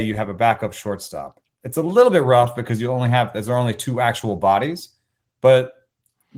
you have a backup shortstop it's a little bit rough because you only have there are only two actual bodies, but